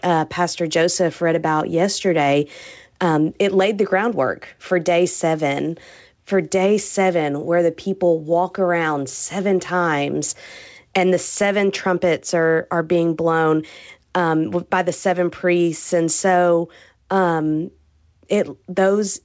uh, pastor joseph read about yesterday um, it laid the groundwork for day seven for day seven where the people walk around seven times and the seven trumpets are are being blown um, by the seven priests and so um, it those